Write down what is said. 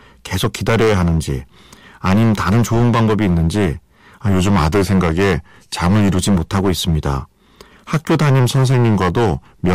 계속 기다려야 하는지 아님 다른 좋은 방법이 있는지 아, 요즘 아들 생각에 잠을 이루지 못하고 있습니다. 학교 담임 선생님과도